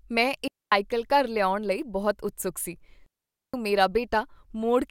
ਮੈਂ ਇੱਕ ਸਾਈਕਲ ਘਰ ਲਿਆਉਣ ਲਈ ਬਹੁਤ ਉਤਸੁਕ ਸੀ ਨੂੰ ਮੇਰਾ ਬੇਟਾ ਮੋੜ